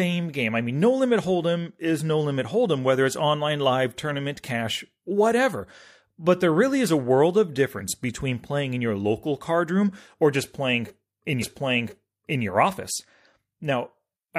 same game. I mean, No Limit Hold'em is No Limit Hold'em, whether it's online, live, tournament, cash, whatever. But there really is a world of difference between playing in your local card room or just playing in your office. Now, I